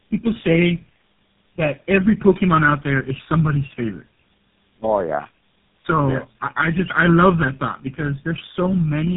people say that every Pokemon out there is somebody's favorite. Oh yeah. So yes. I, I just I love that thought because there's so many